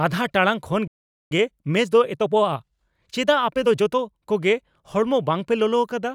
ᱟᱫᱷᱟ ᱴᱟᱲᱟᱝ ᱠᱷᱟᱱ ᱜᱮ ᱢᱮᱪ ᱫᱚ ᱮᱛᱚᱦᱚᱯᱚᱜᱼᱟ ᱾ ᱪᱮᱫᱟᱜ ᱟᱯᱮ ᱫᱚ ᱡᱚᱛᱚ ᱠᱚᱜᱮ ᱦᱚᱲᱢᱚ ᱵᱟᱝ ᱯᱮ ᱞᱚᱞᱚ ᱟᱠᱟᱫᱟ